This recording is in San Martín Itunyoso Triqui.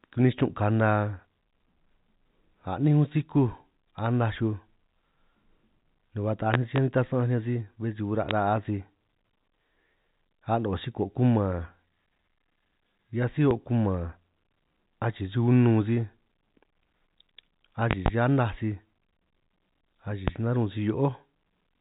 huin nichun' ka'na a' anín únj sikúj anaj xuj, ni ba taaj nej sí nitaj san'anj riñan sij bé si ura' ra'a sij anooj chico kuman hiaj síj o' kuman, achii' sij unun sij achii sij anaj sij, achii sij narú' sij hio'ó